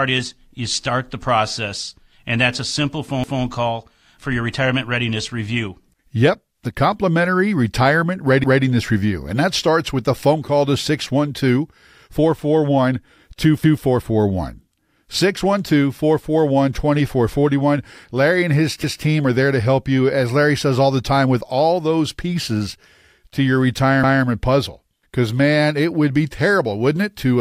is you start the process and that's a simple phone call for your retirement readiness review. Yep, the complimentary retirement readiness review. And that starts with the phone call to 612 441 2441. 612 441 2441. Larry and his team are there to help you, as Larry says all the time, with all those pieces to your retirement puzzle. Because, man, it would be terrible, wouldn't it, to,